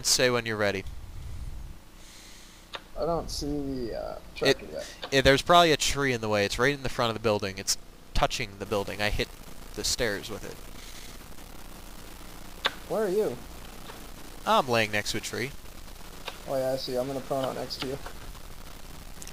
say when you're ready. I don't see the uh, it, it, there's probably a tree in the way. It's right in the front of the building. It's touching the building. I hit the stairs with it. Where are you? I'm laying next to a tree. Oh yeah, I see. I'm gonna prone out next to you.